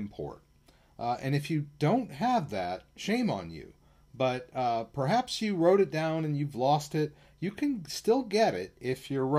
import. Uh, and if you don't have that, shame on you. But uh, perhaps you wrote it down and you've lost it. You can still get it if you're